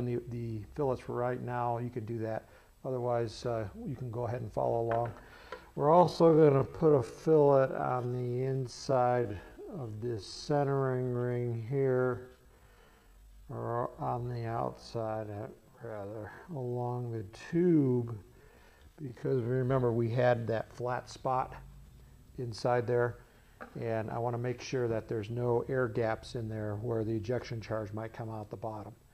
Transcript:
the, the fillets for right now, you can do that. Otherwise, uh, you can go ahead and follow along. We're also going to put a fillet on the inside of this centering ring here, or on the outside rather, along the tube, because remember we had that flat spot inside there, and I want to make sure that there's no air gaps in there where the ejection charge might come out the bottom.